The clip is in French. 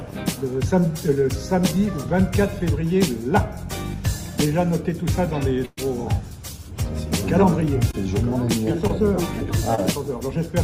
le samedi, 24 février, là. Déjà notez tout ça dans, les, vos calendriers. C'est le 14h. Ah Alors j'espère